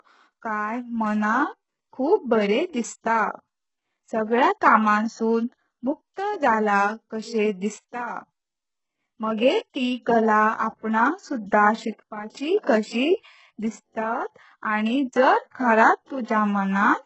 कय मनां खूप बरे दिसता। सगळ्या कामांसून मुक्त जाले कशे दिसता, मगे त कळा आपणक सुध्दा शिकपाची कशी दिसता आनी जर खरात तुज्या मनां